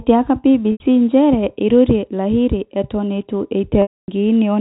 Etiaka BBC njere eirorie Lahiri eton etu eiteru inkiini